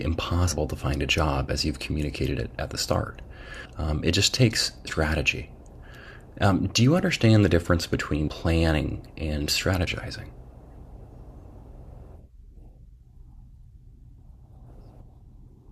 impossible to find a job as you've communicated it at the start. Um, it just takes strategy. Um, do you understand the difference between planning and strategizing?